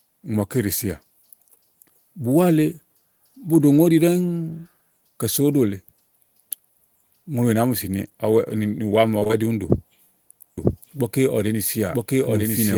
ùŋò màaké ɖèe sià, bùwá le bo ɖò ùŋò óɖi ɖɛ́ŋúú kɛ̀so óɖò lèe ùŋonì wèe nàá mu jèsì ni ùwá àámi ene mu ùwá ɔwɛ ɛ́ɖi úni ɖò. ígbɔké ɔwɔ ɖèé ni sià úni úni fínɛwɛ li